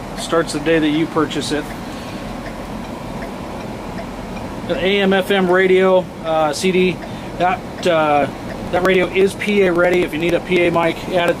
Starts the day that you purchase it. Got AM, FM radio, uh, CD that uh, that radio is PA ready. If you need a PA mic added